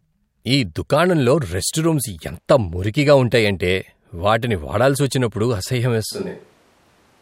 ఈ దుకాణంలో restrooms ఎంత మురికిగా ఉంటాయంటే, వాటిని వాడాల్సి వచ్చినప్పుడు అసహ్యమేస్తుంది.